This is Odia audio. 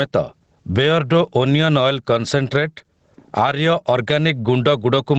ସମେତ, ବେୟର୍ଡ଼ୋ onion oil concentrate, Arya organic ଗୁଣ୍ଡ ଗୁଡ଼ କୁ